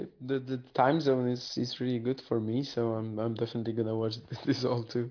the the time zone is is really good for me, so I'm I'm definitely gonna watch this all too.